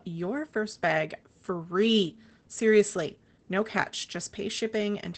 your first bag free. Seriously, no catch, just pay shipping and